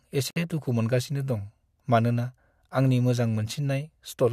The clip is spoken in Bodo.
एसे दुखु मोनगासिनो दं मानोना आंनि मोजां मोनसिन्नाय स्ट'र